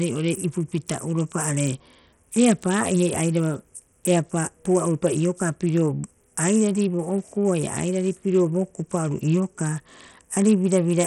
oo'ore ipupita'uropa are eapaa'ihe airaba eapaa pu'a'uropa ioka pirio airari bo okuu haia airari pirio bo kupa oru oru iokaa. Aarei birabira'iou